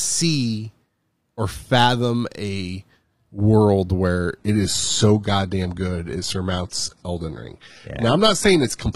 see or fathom a world where it is so goddamn good it surmounts Elden Ring. Yeah. Now I'm not saying it's